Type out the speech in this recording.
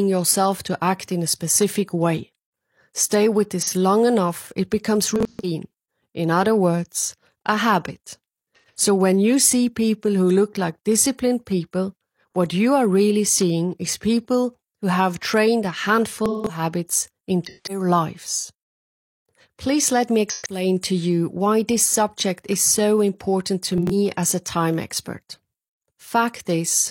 yourself to act in a specific way. Stay with this long enough, it becomes routine. In other words, a habit. So when you see people who look like disciplined people, what you are really seeing is people who have trained a handful of habits into their lives. Please let me explain to you why this subject is so important to me as a time expert. Fact is,